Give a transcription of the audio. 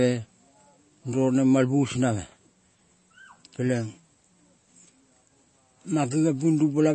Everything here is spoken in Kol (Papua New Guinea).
me ronema el bus nave peleng mang kengiong ping rumpela